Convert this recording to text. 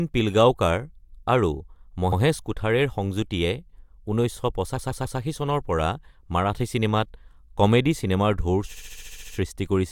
পিলগাঁওকাৰ আৰু মহেশ কোথাৰেৰ সংযুতিয়ে ১৯৮৫ চনৰ পৰা মাৰাঠী চিনেমাত "কমেডী চিনেমাৰ ঢৌ"-ৰ সৃষ্টি